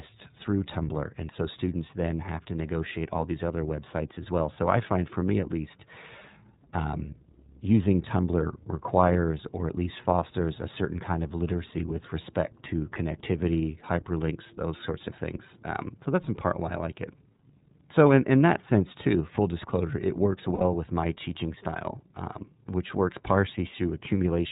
through Tumblr. And so students then have to negotiate all these other websites as well. So I find, for me at least, um, using Tumblr requires or at least fosters a certain kind of literacy with respect to connectivity, hyperlinks, those sorts of things. Um, so that's in part why I like it. So, in, in that sense, too, full disclosure, it works well with my teaching style, um, which works partially through accumulation